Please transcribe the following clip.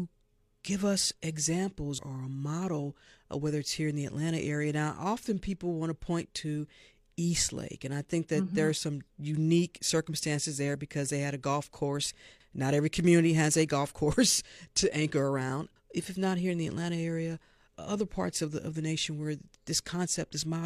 give us examples or a model, of whether it's here in the Atlanta area. Now, often people want to point to Eastlake, and I think that mm-hmm. there are some unique circumstances there because they had a golf course. Not every community has a golf course to anchor around. If it's not here in the Atlanta area, other parts of the of the nation where this concept, this model,